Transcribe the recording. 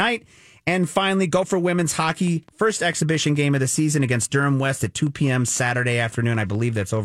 night. And finally, Gopher Women's Hockey first exhibition game of the season against Durham West at 2 p.m. Saturday afternoon. I believe that's over